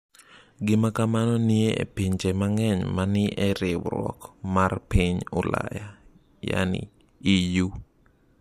Gima kamano nitie e pinje mang’eny ma ni e riwruok mar piny Ulaya (EU).